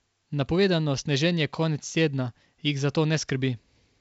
Napovedano sneženje konec tedna jih zato ne skrbi.